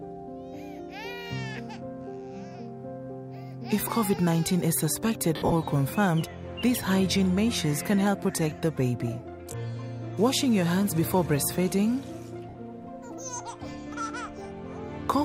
If COVID-19 is suspected or confirmed, these hygiene measures can help protect the baby. Washing your hands before breastfeeding,